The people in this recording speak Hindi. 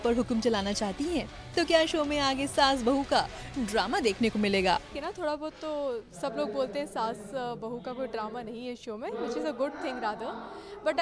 पर हुक्म चलाना चाहती हैं तो क्या शो में आगे सास बहू का ड्रामा देखने को मिलेगा कि ना थोड़ा बहुत तो सब लोग बोलते हैं सास बहू का कोई ड्रामा नहीं है शो में which is a good thing rather but